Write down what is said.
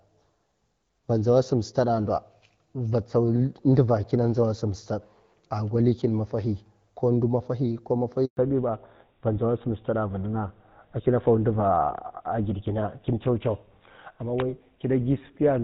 va nzaw a sam stad a' ndo va tsaw nduva' kina nzaw a' sam stad a' gwalikin maffahi ko maffahi kabiba vunzuwa a' sam stad vinzawa'a, sam stad a' kina fou nduva kin tsaw tsaw a, ma wai kina gi skwi a'